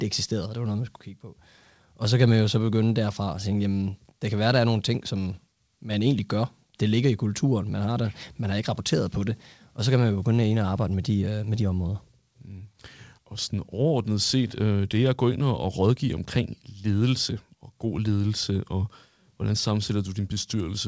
eksisterede, og det var noget, man skulle kigge på. Og så kan man jo så begynde derfra og sige, jamen, det kan være, der er nogle ting, som man egentlig gør. Det ligger i kulturen, man har, der, man har ikke rapporteret på det. Og så kan man jo begynde ind og arbejde med de, øh, med de områder. Mm. Og sådan overordnet set, øh, det er at gå ind og rådgive omkring ledelse og god ledelse og hvordan sammensætter du din bestyrelse.